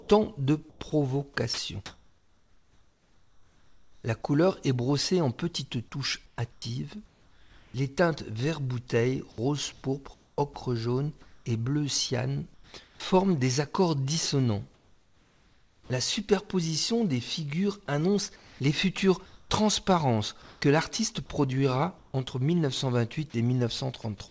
autant de provocations. La couleur est brossée en petites touches hâtives. Les teintes vert bouteille, rose pourpre, ocre jaune et bleu cyan forment des accords dissonants. La superposition des figures annonce les futures transparences que l'artiste produira entre 1928 et 1933.